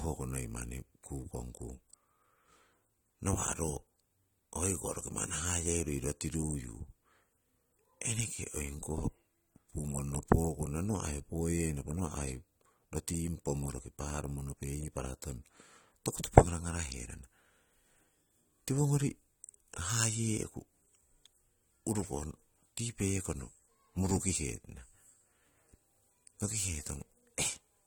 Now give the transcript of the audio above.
ko noi manni kukong kung. Nawa' ro hoiko roki manni hayerui rotiruyu eneke oingi koh pumonno, pokunno, nawa' hoi poyengnopo, nawa' hoi rotiying pomoroki, paramonope, paratondu tiwo ngarangara herana, tiwongori haye'ku urukoh tipekono murukihetana nokihetana eh!